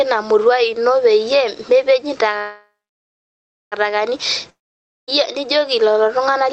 lina murua ino peyie mipej intakitakani, nijoki lolo tung'ani